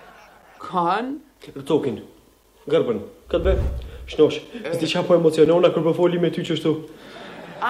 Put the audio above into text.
Kanë? Ke tokin, gërbën, këtë be, shnosh, s'di qa po emocionona kërë për po foli me ty që shtu.